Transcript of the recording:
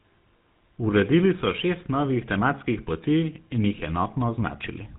Uredili so šest novih tematskih poti in jih enotno označili.